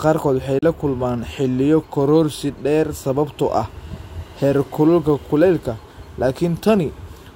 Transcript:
qaarkood waxay la kulmaan xilliyo kororsi dheer sababtoo ah heerkulka kulaylka, laakiin tani